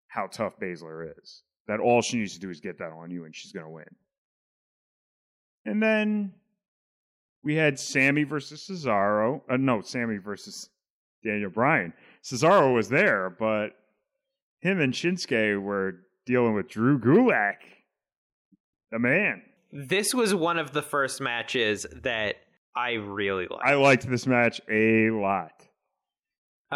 how tough Baszler is. That all she needs to do is get that on you and she's gonna win. And then we had Sami versus Cesaro. Uh, no, Sami versus Daniel Bryan. Cesaro was there, but him and Shinsuke were dealing with Drew Gulak, the man. This was one of the first matches that I really liked. I liked this match a lot.